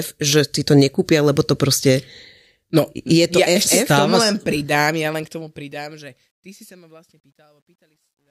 že si to nekúpia, lebo to proste No, je to ja ešte k tomu len pridám, ja len k tomu pridám, že ty si sa ma vlastne pýtal, alebo pýtali sa